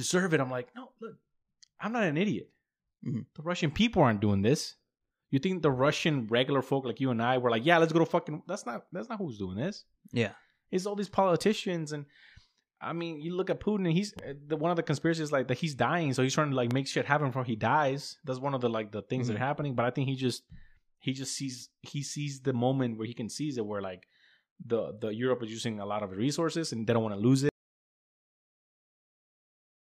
deserve it. I'm like, no, look, I'm not an idiot. Mm-hmm. The Russian people aren't doing this. You think the Russian regular folk like you and I were like, yeah, let's go to fucking. That's not that's not who's doing this. Yeah, it's all these politicians and. I mean, you look at Putin, and he's uh, the one of the conspiracies like that he's dying, so he's trying to like make shit happen before he dies. That's one of the like the things mm-hmm. that are mm-hmm. happening. But I think he just he just sees he sees the moment where he can seize it, where like the the Europe is using a lot of resources and they don't want to lose it. here